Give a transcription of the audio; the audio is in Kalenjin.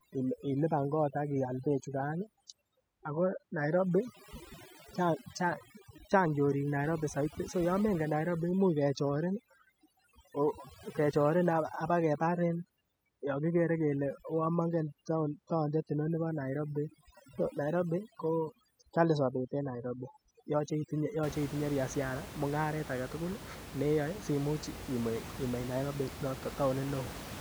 ilipan kot ak ial beek chukan ako Nairobi chang chorik Nairobi soiti so yon mengen Nairobi imuch kechorin ih, kechorin ak bakebarin yon kikere kele uon mongen tondet inoni bo Nairobi. Nairobi ko kali sobet en Nairobi yoche itinye biashara mung'aret aketugul neyoe simuch imeny Nairobi noton taonit neoo